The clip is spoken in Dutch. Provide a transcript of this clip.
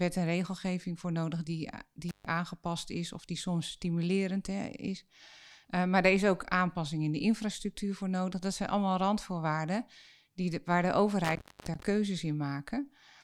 wet en regelgeving voor nodig die, die aangepast is of die soms stimulerend hè, is. Eh, maar er is ook aanpassing in de infrastructuur voor nodig. Dat zijn allemaal randvoorwaarden die waar de overheid keuzes in maken.